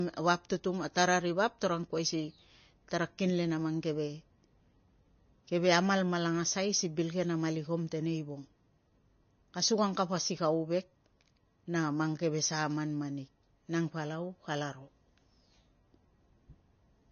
tara ri vap tarapo anguai si tara kinle na mang keve amalmalangasai si bil ke na malikom tenei vong. Asukang kapa si kauvek na mangsa keve manmanik. Nang palau kalaro!